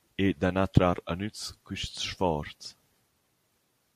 e da na trar a nüz quists sforzs.